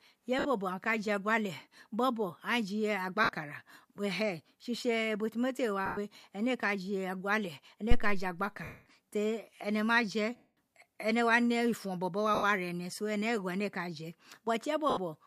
irefe bobo aghan ka je egua bobo aghan je agbakara tsitsi ubo mofe wa we ene ee ka je eguale ene ee ka je agbakare teri ene ma je ene wa ne ifon bobo wa wara ene so ene gho ene ee fa je bit irefe bobo